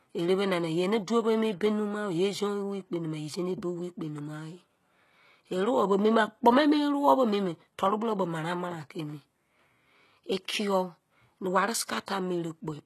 ere bo emi ebe kpo mummy hane yel zon wei kpo i numgjan ezini ebe owa i mingha akpo ma emis erewon bo toru bo maran maran ki emi wara scatter mo ere kpo